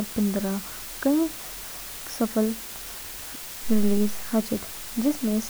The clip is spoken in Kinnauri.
पन्द्रहऊ कई सफल फिल्में रिलीज़ हाचिद, जिनमें